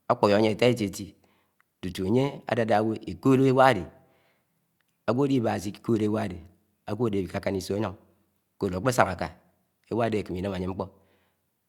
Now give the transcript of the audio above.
akṕọné aye átá éti-eti tútú áyé asádá áwó éḱọd ́ ewa ade. Ágwó adibáhá ñsiki̱kọd éwá ád́é, ágẃọ ád́é awi-kákáná isọ áyóṇg. Nsádé akṕésáhá áká ewá ádé akémẹ lnam aye nkpo,